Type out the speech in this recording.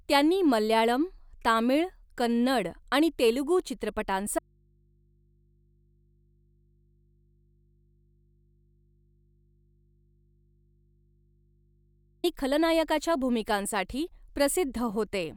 त्यांनी मल्याळम, तामिळ, कन्नड आणि तेलुगु चित्रपटांसह आणि खलनायकाच्या भूमिकांसाठी प्रसिद्ध होते.